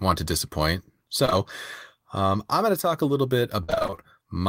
want to disappoint. So um, I'm going to talk a little bit about